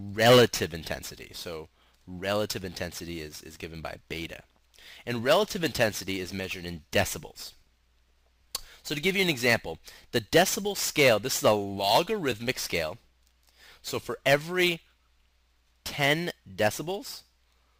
relative intensity. So relative intensity is, is given by beta. And relative intensity is measured in decibels. So to give you an example, the decibel scale, this is a logarithmic scale. So for every 10 decibels,